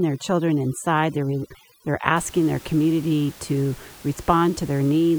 their children inside. They're, re- they're asking their community to respond to their needs.